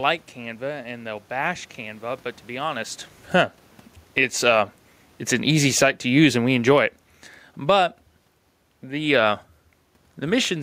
like Canva and they'll bash Canva, but to be honest, it's uh, it's an easy site to use, and we enjoy it. But the uh, the missions